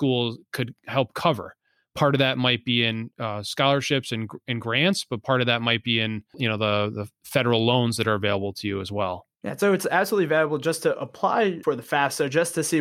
school could help cover. Part of that might be in uh, scholarships and, and grants, but part of that might be in you know the the federal loans that are available to you as well. Yeah, so it's absolutely valuable just to apply for the FAFSA just to see